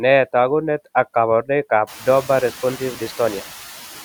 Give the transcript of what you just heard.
Ne takuunet ak Kabarunaik ab Dopa responsive dystonia?